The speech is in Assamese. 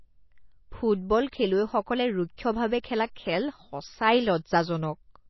ফুটবল খেলুৱৈসকলে ৰুক্ষভাৱে খেলা খেল সঁচাই লজ্জাজনক